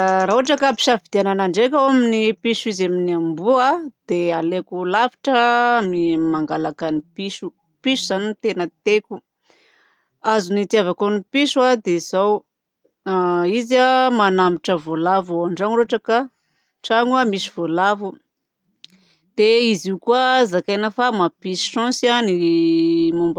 ohatra ka ampisafidianina ndraika aho amin'ny piso izy amin'ny amboa dia aleoko lavitra ny mangalaka ny piso. Piso zany tena tiako azony ny hitiavako an'ny piso dia izao izy manambotra voalavo ao an-drano raha ohatra ka trano misy voalavo. Dia izy io koa zakaina fa mampisy chance ny